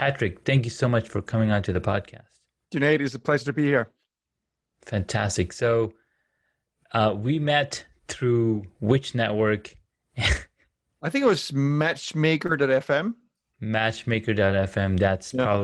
Patrick, thank you so much for coming on to the podcast. Junaid, it's a pleasure to be here. Fantastic. So uh, we met through which network? I think it was matchmaker.fm. Matchmaker.fm, that's yeah. probably